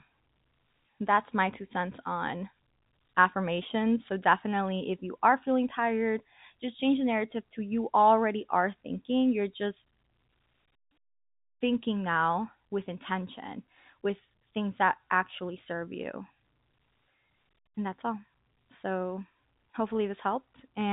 that's my two cents on affirmations. So, definitely, if you are feeling tired, just change the narrative to you already are thinking. You're just thinking now with intention, with things that actually serve you. And that's all. So hopefully this helped,